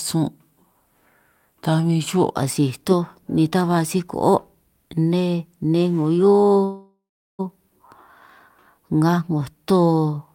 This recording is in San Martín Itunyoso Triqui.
sun' ta bin xo' asij toj ni ta ba si-ko'o, nne nne 'ngo hio ngaj 'ngo to,